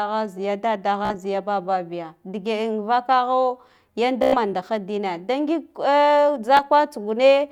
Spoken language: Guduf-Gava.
ziya daddagha ziya bab ba a biya digge an vakaghu yanda manda dined ngik tsaka tsugune